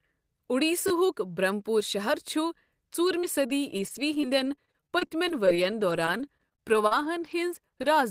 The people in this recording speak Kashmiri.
اوڈیٖسہ ہک برٛھمپوٗر شہر چھ ژوٗرمہٕ صٔدی عیٖسوی ہِنٛدِٮ۪ن پٔتِمین ؤرین دوران پوٗروا ہن ہٕنٛز